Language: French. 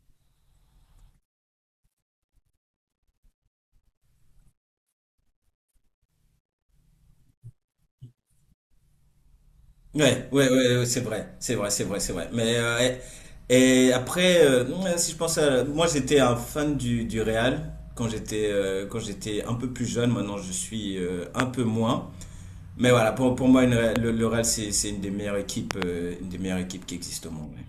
Ouais, ouais, ouais, ouais, c'est vrai, c'est vrai, c'est vrai, c'est vrai. Mais euh, et, et après, euh, ouais, si je pense à, moi j'étais un fan du, du Real quand j'étais euh, quand j'étais un peu plus jeune. Maintenant je suis euh, un peu moins. Mais voilà, pour, pour moi une Real- le, le Real c'est c'est une des meilleures équipes euh, une des meilleures équipes qui existent au monde. ouais.